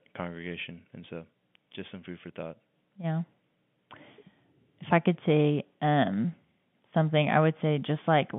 congregation, and so just some food for thought. Yeah. If I could say um, something, I would say just like